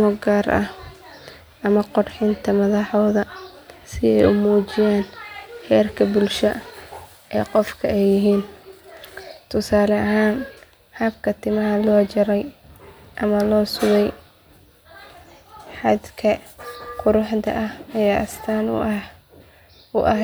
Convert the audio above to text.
gaar ah ama qurxinta madaxooda si ay u muujiyaan heerka bulsho ee qofka ay yihiin. Tusaale ahaan habka timaha loo jaray ama loo sudhay xadhkaha quruxda ah ayaa astaan u